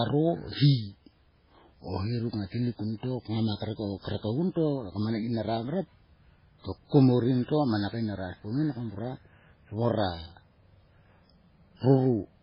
kar o hi. O hi ruk ngat elik kun to kngam o krek ogun to ha manakaen nera grap to komor yin. To a manakaein nera spom yin kam vrua. vrua roro.